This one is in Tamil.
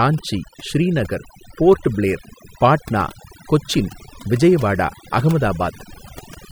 ராஞ்சி, ஸ்ரீநகர், போர்ட்பிளேர், பாட்னா, கொச்சின், விஜயவாடா, அகமதாபாத்.